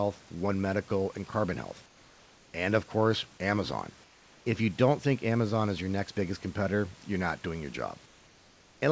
Health, One Medical, and Carbon Health. And of course, Amazon. If you don't think Amazon is your next biggest competitor, you're not doing your job. And